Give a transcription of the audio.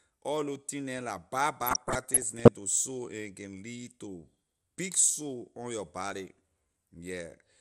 All lo thing neh la bad bad practice neh to sore and a can lead to big sore on your body yeah